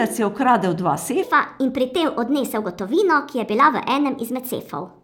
je ukradel dva sefa in pri tem odnesel gotovino, ki je bila v enem izmed sefov.